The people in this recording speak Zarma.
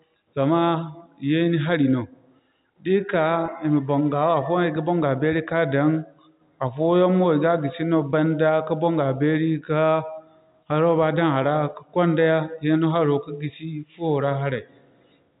zamaa yeeni hari no. Di ka, afooyaŋ i ga boŋga beeri ka daŋ afooyaŋ mo i ga gisi no banda ka bonŋga beeri kaa roba daŋ a ra ka konda yeeni haro ka gisi fuwo ra harai.